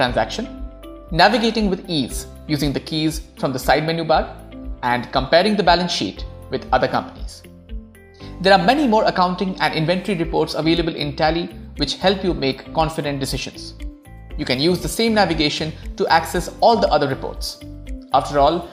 transaction, navigating with ease using the keys from the side menu bar, and comparing the balance sheet with other companies. There are many more accounting and inventory reports available in Tally which help you make confident decisions. You can use the same navigation to access all the other reports. After all,